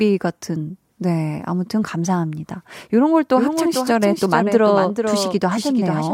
같은 네, 아무튼 감사합니다. 요런 걸 또 학창 시절에 또 만들어 두시기도 하셨네요.